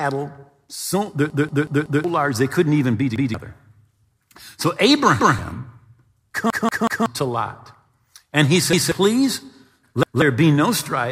cattle, so, their, their herds were so large they couldn't even be together. So Abraham comes to Lot and he said, Please let there be no strife